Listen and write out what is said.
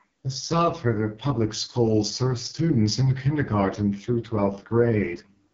The South River Public Schools serve students in kindergarten through twelfth grade.